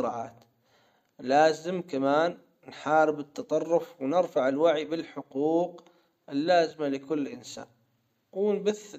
الصراعات لازم كمان نحارب التطرف ونرفع الوعي بالحقوق اللازمة لكل انسان ونبث